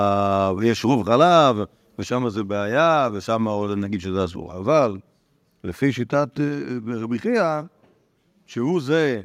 יש רוב חלב, ושם זה בעיה, ושם עוד נגיד שזה אסור. אבל לפי שיטת אה, רבי חייא, שהוא זה